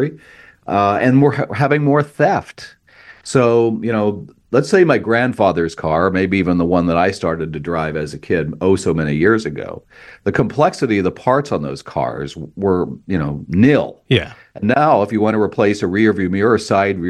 Uh, and we're ha- having more theft. So, you know, let's say my grandfather's car, maybe even the one that I started to drive as a kid, oh so many years ago, the complexity of the parts on those cars were, you know, nil. Yeah. now, if you want to replace a rear view mirror, a side rear